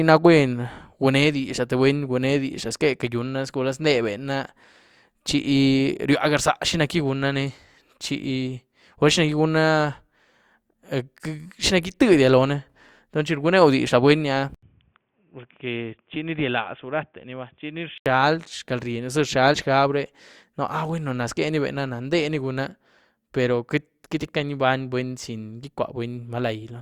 na gwuen guné dizh latïé buny, bgune dizh zqué cayuna, gula nde bena chi ryuá garza xi nac´gí guna ni chi, gula xinagí guna xinac´gi tïédya loóni, entoncs chi rguneu dizh la buny áh porque chini ryialazu rate ni ba, chini rzhialy xcalryienyu ztïé, rzhialy xgabre na-a gwueno zqué ni bena náh, nde ni guna- pero queity-queity gac´gan ibany buny sin gic´gwua buny malai loóni.